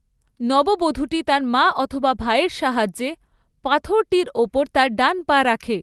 নববধূটি তার মা অথবা ভাইয়ের সাহায্যে পাথরটির ওপর তার ডান পা রাখে।